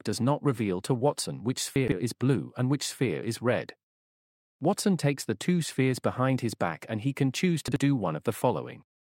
does not reveal to Watson which sphere is blue and which sphere is red. Watson takes the two spheres behind his back and he can choose to do one of the following